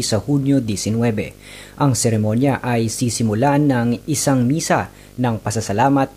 sa Hunyo 19. Ang seremonya ay sisimulan ng isang misa ng pasasalamat